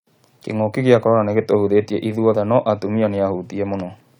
Kĩng'ũki gĩa Korona nĩ gĩtũhutĩtie ithuothe, no atumia nĩ ahutiie mũno.